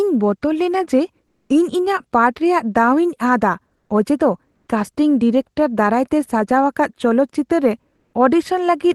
ᱵᱚᱛᱚᱨ ᱞᱮᱱᱟ ᱡᱮ ᱤᱧ ᱤᱧᱟᱹᱜ ᱯᱟᱴᱷ ᱨᱮᱭᱟᱜ ᱫᱟᱣᱤᱧ ᱟᱫᱟ ᱚᱡᱮᱫᱚ ᱠᱟᱥᱴᱤᱝ ᱰᱤᱨᱮᱠᱴᱚᱨ ᱫᱟᱨᱟᱭᱛᱮ ᱥᱟᱡᱟᱣ ᱟᱠᱟᱫ ᱪᱚᱞᱚᱛ ᱪᱤᱛᱟᱹᱨ ᱨᱮ ᱚᱰᱤᱥᱚᱱ ᱞᱟᱹᱜᱤᱫ